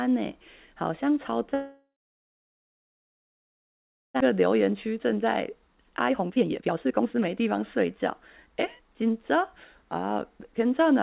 呢。好像超赞个留言区正在哀鸿遍野，表示公司没地方睡觉。哎，紧张啊，紧张呢，